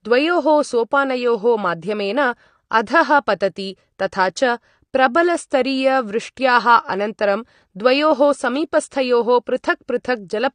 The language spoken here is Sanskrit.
द्वयोः सोपानयोः माध्यमेन अधः पतति तथा च प्रबलस्तरीयवृष्ट्याः अनन्तरं द्वयोः समीपस्थयोः पृथक् पृथक्